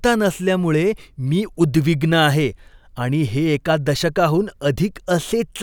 नसल्यामुळे मी उद्विग्न आहे आणि हे एका दशकाहून अधिक असेच